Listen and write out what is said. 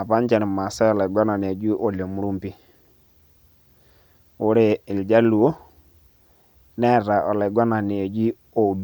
apa nche irmaasai olaiguanani oji Ole Murumbi. Ore iljaluo, neeta olaiguanani oji